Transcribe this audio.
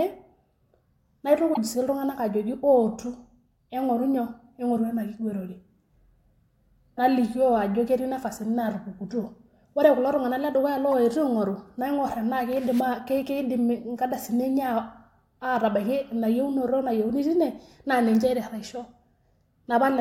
naitukuj sii iltunganaka ajoki ootu engoru nyoo? engoru ena kigerorre nalikio ajo ketii nafasini naatupukutuo ,ore kulo tunganak ledukuya looyetuo aingoru naingorr tena keidim inkardasni enye aatabaiki ina yienoto nayieuni teine naa ninche aiterr aisho napal